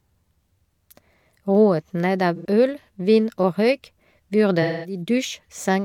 Roet ned av øl, vin og røyk vurderer dusj, seng